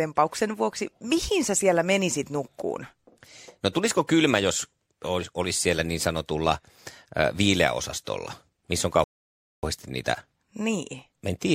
tempauksen vuoksi, mihin sä siellä menisit nukkuun? No tulisiko kylmä, jos olisi olis siellä niin sanotulla ö, viileäosastolla, missä on kauheasti niitä... Niin Mä en